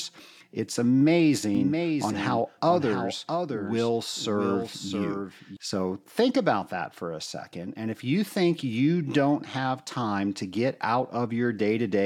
it's amazing on how others will serve you. So think about that for a second. And if you think you don't have time to get out of your day to day